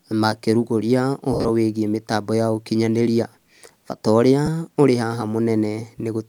makĩrugũria ũhoro wĩgiĩ mĩtambo ya ũkinyanĩria. Bata ũrĩa ũrĩ haha mũnene nĩ